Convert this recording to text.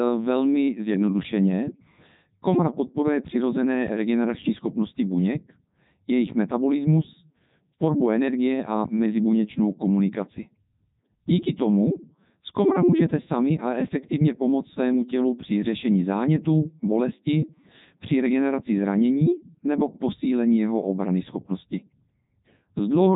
eh, velmi zjednodušeně, Komra podporuje přirozené regenerační schopnosti buněk, jejich metabolismus, tvorbu energie a mezibuněčnou komunikaci. Díky tomu z komra můžete sami a efektivně pomoct svému tělu při řešení zánětu, bolesti, při regeneraci zranění nebo k posílení jeho obrany schopnosti. Z